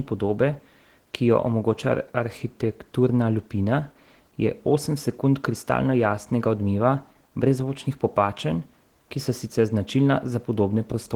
podobe, ki jo omogoča arhitekturna lupina, je osem sekund kristalno jasnega odmeva brez zvočnih popačenj, ki so sicer značilna za podobne prostore.